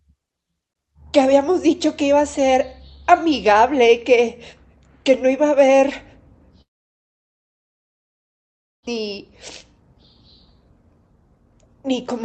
que habíamos dicho que iba a ser amigable, que, que no iba a haber ni, ni como